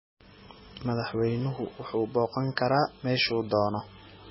Madaxweynuhu wuxuu booqan karaa meeshuu doono.